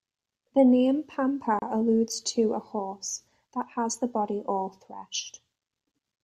The name Pampa alludes to a horse, that has the body all threshed.